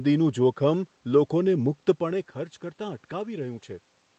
જોખમ લોકોને મુક્તપણે ખર્ચ કરતાં અટકાવી રહ્યું છે